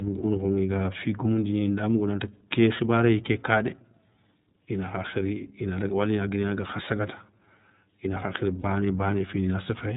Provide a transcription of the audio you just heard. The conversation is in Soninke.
kou nokho i ga fi geumoundini inda mougou nanti ké khibaréya kéka dé. Ina kha khiri ina daga wali na guiri ina daga kha sagata, ina kha khiri bané bané fina ina séfé